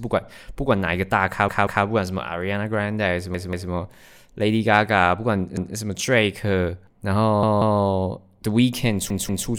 不管不管哪一个大咖，不管什么 Ariana Grande、什么 Lady Gaga、不管什么 Drake，然后 The Weeknd 出